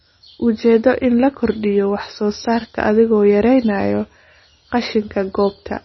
Ujeedo in la kordhiyo wax-soo-saarka adiga oo yareynaya qashinka goobta.